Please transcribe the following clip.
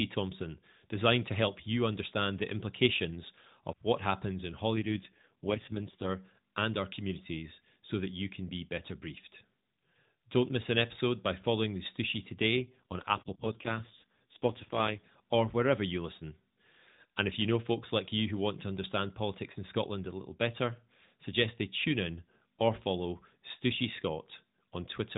Thomson, designed to help you understand the implications of what happens in Holyrood, Westminster, and our communities so that you can be better briefed. Don't miss an episode by following the today on Apple Podcasts, Spotify, or wherever you listen. And if you know folks like you who want to understand politics in Scotland a little better, suggest they tune in or follow Stushie Scott on Twitter